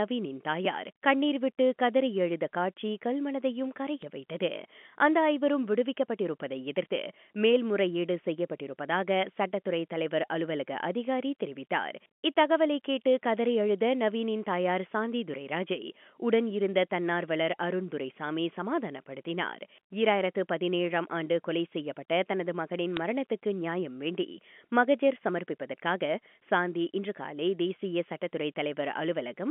நவீனின் தாயார் கண்ணீர் விட்டு கதறி எழுத காட்சி கல்மனதையும் கரைய வைத்தது அந்த ஐவரும் விடுவிக்கப்பட்டிருப்பதை எதிர்த்து மேல்முறையீடு செய்யப்பட்டிருப்பதாக சட்டத்துறை தலைவர் அலுவலக அதிகாரி தெரிவித்தார் இத்தகவலை கேட்டு கதறி எழுத நவீனின் தாயார் சாந்தி துரைராஜை உடன் இருந்த தன்னார்வலர் அருண் துரைசாமி சமாதான சமாதானப்படுத்தினார் ஈராயிரத்து பதினேழாம் ஆண்டு கொலை செய்யப்பட்ட தனது மகனின் மரணத்துக்கு நியாயம் வேண்டி மகஜர் சமர்ப்பிப்பதற்காக சாந்தி இன்று காலை தேசிய சட்டத்துறை தலைவர் அலுவலகம்